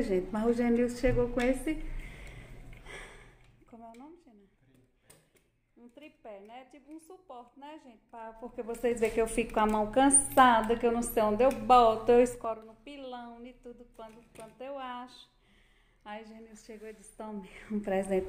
gente, mas o Genilson chegou com esse. Como é o nome, Gina? Tripé. Um tripé, né? Tipo um suporte, né, gente? Pra, porque vocês veem que eu fico com a mão cansada, que eu não sei onde eu boto, eu escoro no pilão e tudo quanto, quanto eu acho. Aí o Genilson chegou e disse: Tome um presente